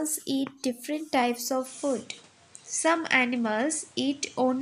eat different types of food. Some animals eat only